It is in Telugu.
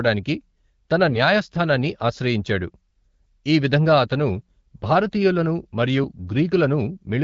చేసుకోవడానికి తన న్యాయస్థానాన్ని ఆశ్రయించాడు, ఈ విధంగా అతను భారతీయులను మరియు గ్రీకులను